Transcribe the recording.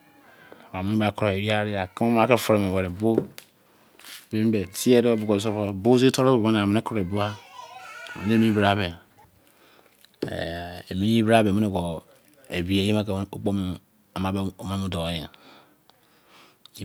ye ami ye fee bo bo se toru amene beh ene emi bra beh eni doh yeh